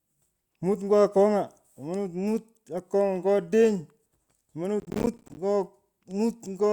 mut nyo akong’a. tomanut mut akong’a nyo odeny. tomamut mut nyo mut nyo